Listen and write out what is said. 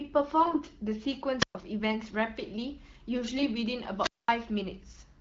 performed the sequence of events rapidly usually within about five minutes